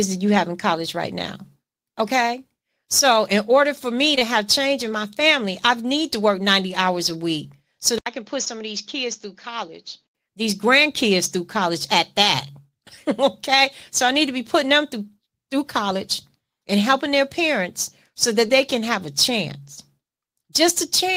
do you have in college right now? Okay. So, in order for me to have change in my family, I need to work 90 hours a week so that I can put some of these kids through college, these grandkids through college at that. okay? So, I need to be putting them through, through college and helping their parents so that they can have a chance. Just a